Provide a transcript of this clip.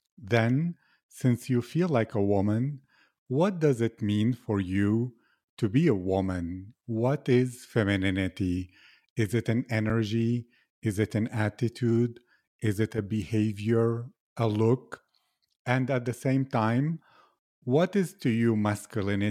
then since you feel like a woman, what does it mean for you to be a woman? What is femininity? Is it an energy? Is it an attitude? Is it a behavior, a look? And at the same time, what is to you masculinity?